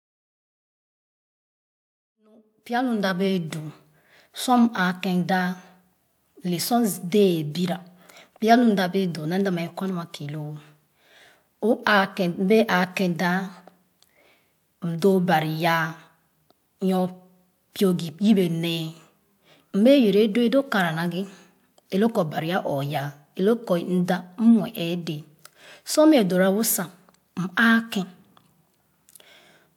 Nu mɛɛ kɔ a kiiloo nu pya nu mda bee doo sor m aaken daa le sor dɛɛ a bira pya nu mda bee doo ne mada mɛ kɔ nu a kiiloo o aaken mbee aaken daa m doo baro yaa nyo piogi yebe nee m mɛ yere a doo doo kara naghe e loo kor bari a oo yaa e lo kɔ mda m muɛ eedee sor mɛ dora wo sa m ààkèn